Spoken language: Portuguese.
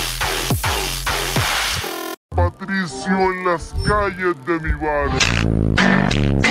en las calles de mi barrio.